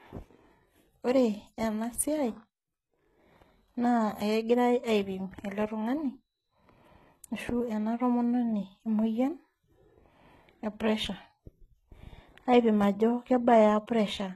ore ena siai ekegirai aipim ele tung'ani ashu ena tomononi emoyian ee pressure aing'uraa ajoo kebaa pressure naata